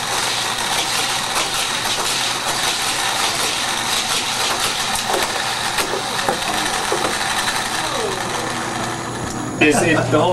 the whole